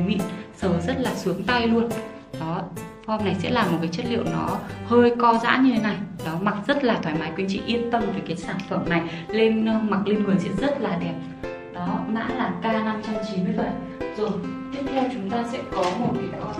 mịn sờ rất là xuống tay luôn đó form này sẽ là một cái chất liệu nó hơi co giãn như thế này đó mặc rất là thoải mái quý anh chị yên tâm về cái sản phẩm này lên ờ, mặc lên người sẽ rất là đẹp đó mã là K597 rồi tiếp theo chúng ta sẽ có một cái con